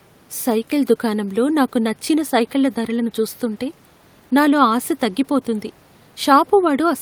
Cycle దుకాణంలో నాకు నచ్చిన సైకిళ్ల ధరలను చూస్తూంటే నాలో ఆశ తగ్గిపోతుంది. షాపువాడు